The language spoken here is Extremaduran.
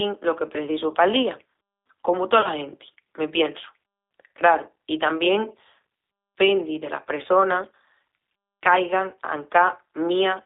lo que precisu pal día. Comu tola genti, me piensu. Craru, i tamién pendi delas pressonas qu'aigan encá mía